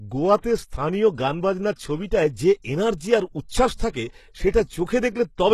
গোয়াতে স্থানীয় গানবাজনার ছবিটায় যে এনার্জি আর উচ্ছ্বাস থাকে সেটা চোখে দেখলে তবে